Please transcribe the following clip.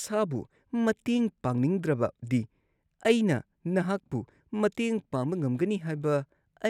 ꯅꯁꯥꯕꯨ ꯃꯇꯦꯡ ꯄꯥꯡꯅꯤꯡꯗ꯭ꯔꯕꯗꯤ ꯑꯩꯅ ꯅꯍꯥꯛꯄꯨ ꯃꯇꯦꯡ ꯄꯥꯡꯕ ꯉꯝꯒꯅꯤ ꯍꯥꯏꯕ